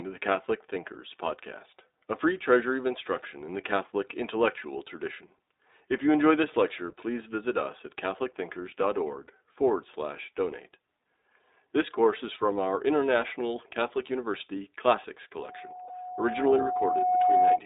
to the Catholic Thinkers Podcast, a free treasury of instruction in the Catholic intellectual tradition. If you enjoy this lecture, please visit us at catholicthinkers.org forward slash donate. This course is from our International Catholic University Classics Collection, originally recorded between